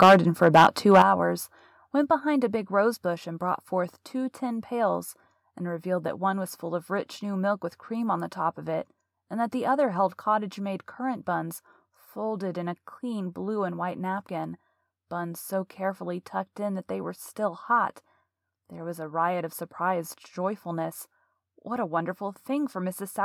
garden for about two hours, went behind a big rose bush and brought forth two tin pails, and revealed that one was full of rich new milk with cream on the top of it, and that the other held cottage made currant buns folded in a clean blue and white napkin, buns so carefully tucked in that they were still hot. There was a riot of surprised joyfulness. What a wonderful thing for Mrs.